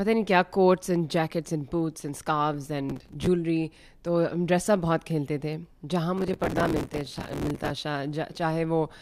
पता नहीं क्या coats and jackets and boots and scarves and jewellery तो हम ड्रेसअप बहुत खेलते थे जहाँ मुझे पर्दा मिलते शा, मिलता शा, चाहे वो